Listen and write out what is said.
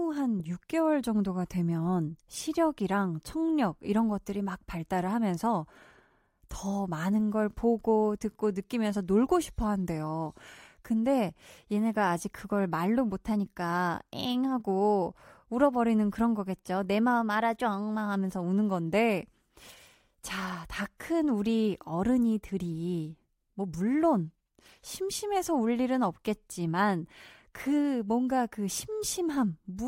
한 6개월 정도가 되면 시력이랑 청력 이런 것들이 막 발달을 하면서 더 많은 걸 보고 듣고 느끼면서 놀고 싶어 한대요. 근데 얘네가 아직 그걸 말로 못하니까 엥 하고 울어버리는 그런 거겠죠. 내 마음 알아줘 엉망 하면서 우는 건데 자, 다 큰 우리 어른이들이 뭐 물론 심심해서 울 일은 없겠지만 그 뭔가 그 심심함,